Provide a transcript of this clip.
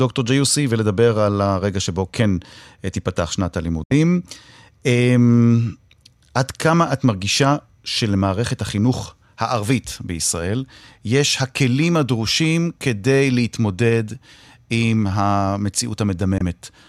דוקטור ג'יוסי, ולדבר על הרגע שבו כן אה, תיפתח שנת הלימודים. אמ, עד כמה את מרגישה שלמערכת החינוך הערבית בישראל יש הכלים הדרושים כדי להתמודד עם המציאות המדממת